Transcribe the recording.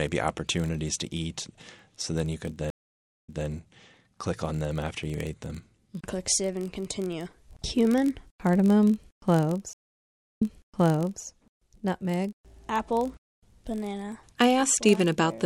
maybe opportunities to eat. So then you could then click on them after you ate them. Click save and continue. Cumin, cardamom, cloves, nutmeg, apple, banana. I asked Stephen about the